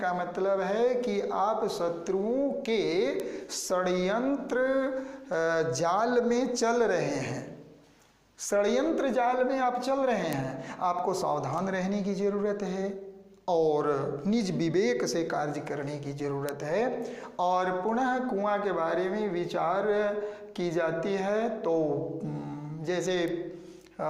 का मतलब है कि आप शत्रुओं के षडयंत्र जाल में चल रहे हैं षडयंत्र जाल में आप चल रहे हैं आपको सावधान रहने की ज़रूरत है और निज विवेक से कार्य करने की ज़रूरत है और पुनः कुआं के बारे में विचार की जाती है तो जैसे आ,